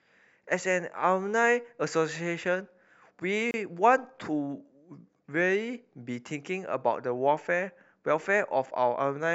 as an alumni association we want to really be thinking about the welfare welfare of our alumni